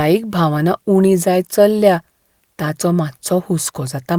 भावना उणी जायत चल्ल्या ताचो मातसो हुसको जाता